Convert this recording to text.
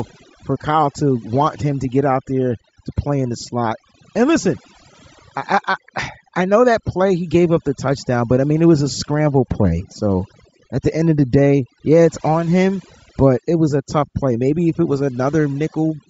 for Kyle to want him to get out there to play in the slot. And listen, I I I know that play he gave up the touchdown, but I mean it was a scramble play. So at the end of the day, yeah, it's on him, but it was a tough play. Maybe if it was another nickel